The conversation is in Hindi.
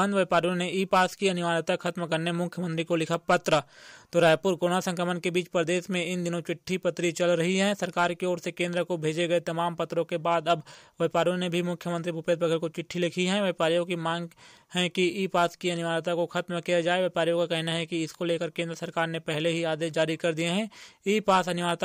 बंद व्यापारियों ने ई पास की अनिवार्यता खत्म करने मुख्यमंत्री को लिखा पत्र तो रायपुर कोरोना संक्रमण के बीच प्रदेश में इन दिनों चिट्ठी पत्री चल रही है सरकार की ओर से केंद्र को भेजे गए तमाम पत्रों के बाद अब व्यापारियों ने भी मुख्यमंत्री भूपेश बघेल को चिट्ठी लिखी है व्यापारियों की मांग है कि ई पास की अनिवार्यता को खत्म किया जाए व्यापारियों का कहना है कि इसको लेकर केंद्र सरकार ने पहले ही आदेश जारी कर दिए हैं ई पास अनिवार्यता